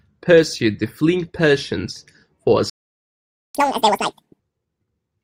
pursued the fleeing Persians for as long as there was light.